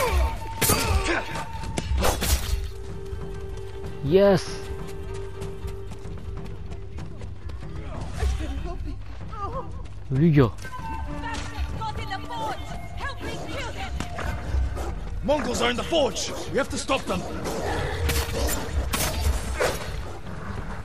S ஐயோ Mongols are in the forge! We have to stop them!